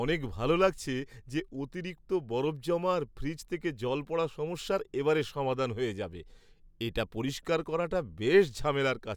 অনেক ভালো লাগছে যে অতিরিক্ত বরফ জমা আর ফ্রিজ থেকে জল পড়ার সমস্যার এবারে সমাধান হয়ে যাবে, এটা পরিষ্কার করাটা বেশ ঝামেলার কাজ